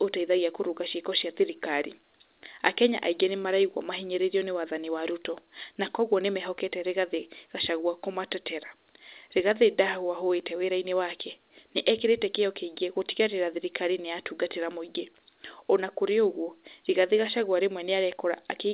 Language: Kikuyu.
ũteithagia kũrũnga ciĩko cia thirikari, akenya aingĩ nĩ maraigwa mahinyĩrĩirio nĩ wathani wa Ruto, na koguo nĩ mehokete Rigathĩ Gachagua kũmatetera. Rĩgathĩ ndahũahũĩte wĩra-inĩ wake, nĩ ekĩrĩte kĩo kĩingĩ gũtigĩrĩra thirikari nĩ yatungatĩra mũingĩ, ona kũrĩ ũguo Rigathĩ Gachagua rĩmwe nĩ arekora